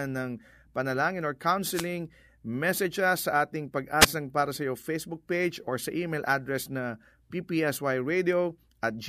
ng panalangin or counseling, message us sa ating pag-asang para sa iyo Facebook page or sa email address na ppsyradio at